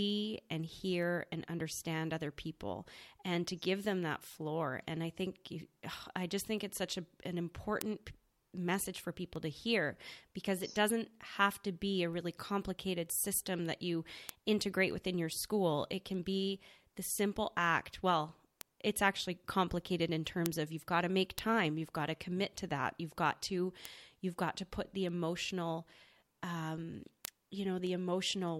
see and hear and understand other people and to give them that floor. And I think I just think it's such a, an important message for people to hear because it doesn't have to be a really complicated system that you integrate within your school. It can be the simple act, well, it's actually complicated in terms of you've got to make time, you've got to commit to that, you've got to, you've got to put the emotional, um, you know, the emotional